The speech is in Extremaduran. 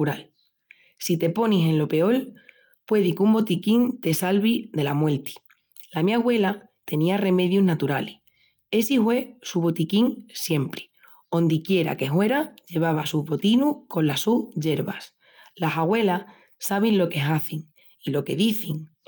cural. Si te ponis eno peol, puedi que un botiquín te salvi dela muelti. La mi agüela tenía remedius naturalis, essi hue su botiquín siempri, ondi quiera que huera llevaba sus botinus conas sus yervas. Las agüelas sabin lo que hazin i lo que dizin,